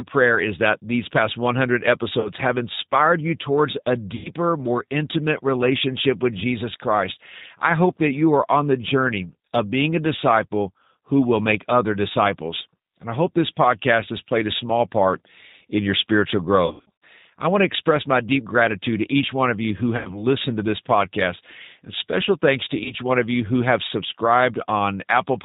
prayer is that these past 100 episodes have inspired you towards a deeper, more intimate relationship with Jesus Christ. I hope that you are on the journey of being a disciple who will make other disciples. And I hope this podcast has played a small part in your spiritual growth. I want to express my deep gratitude to each one of you who listened to this podcast. And special thanks to each one of you who have subscribed on Apple